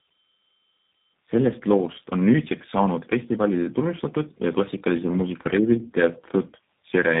Sellest loost on nüüdseks saanud festivalidel tunnustatud ja klassikalise muusika reivilt teatud Sireen.